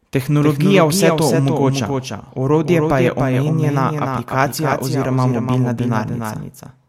Tehnologija vse to omogoča, orodje pa je omenjena aplikacija oziroma mobilna denarnica.